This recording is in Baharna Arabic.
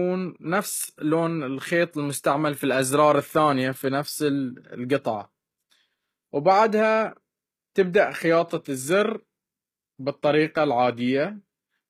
خياطة الازرار الثانين, وبعدها تبداء خياطة الزر.